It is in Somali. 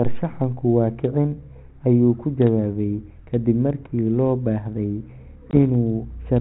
"Farshaxanku waa kicin," ayuu ku jawaabay kadib markii loo baahday inuu